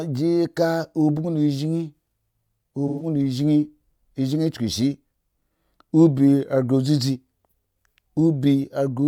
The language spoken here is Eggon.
eji ka obon eshzen esheen eszen chukuishi dzuzi ubi ghre ghre